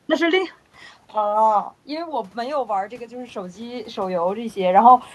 那是另哦，因为我没有玩这个，就是手机手游这些。然后